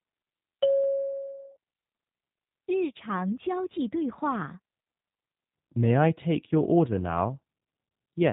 May I take your order now?